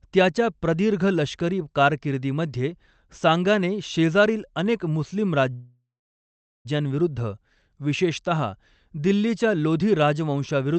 त्याच्या प्रदीर्घ लष्करी कारकिर्दीमध्ये सांगाने शेजारील अनेक मुस्लिम राज्यांविरुद्ध, विशेषतहा दिल्लीच्या लोधी राजवंशाविरुद्ध